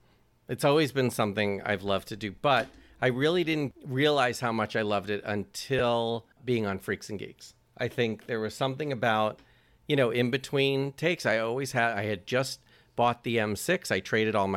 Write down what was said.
It's always been something I've loved to do, but I really didn't realize how much I loved it until being on Freaks and Geeks. I think there was something about, you know, in between takes. I always had, I had just bought the M6. I traded all my